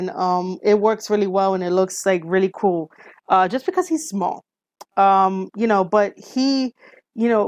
um, it works really well, and it looks like really cool. Uh, just because he's small, um, you know, but he, you know,